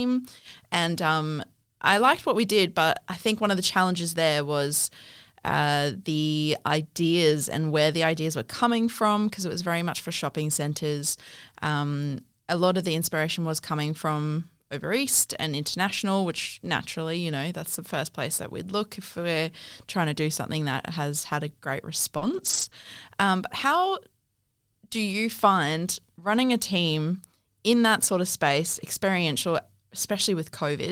team, and um, I liked what we did, but I think one of the challenges there was uh, the ideas and where the ideas were coming from, because it was very much for shopping centres. Um, a lot of the inspiration was coming from over east and international, which naturally, you know, that's the first place that we'd look if we're trying to do something that has had a great response. Um, but how do you find running a team in that sort of space, experiential, especially with COVID